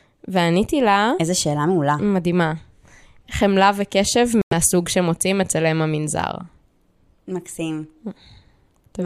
ועניתי לה... איזה שאלה מעולה. מדהימה. חמלה וקשב מהסוג שמוצאים אצל אם המנזר. מקסים.